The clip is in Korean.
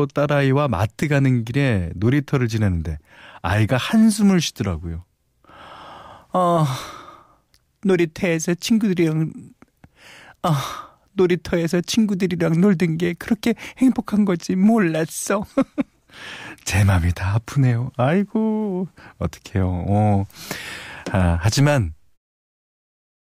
딸아이와 마트 가는 길에 놀이터를 지났는데 아이가 한숨을 쉬더라고요. 어, 놀이터에서 친구들이랑 아, 어, 놀이터에서 친구들이랑 놀던 게 그렇게 행복한 거지 몰랐어. 제 마음이 다 아프네요. 아이고, 어떡해요. 어. 아, 하지만 뭐든지